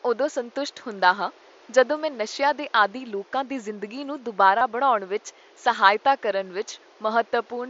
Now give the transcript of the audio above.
ਉਦੋਂ ਸੰਤੁਸ਼ਟ ਹੁੰਦਾ ਹਾਂ ਜਦੋਂ ਮੈਂ ਨਸ਼ਿਆਂ ਦੇ ਆਦੀ ਲੋਕਾਂ ਦੀ ਜ਼ਿੰਦਗੀ ਨੂੰ ਦੁਬਾਰਾ ਬਣਾਉਣ ਵਿੱਚ ਸਹਾਇਤਾ ਕਰਨ ਵਿੱਚ ਮਹੱਤਵਪੂਰਨ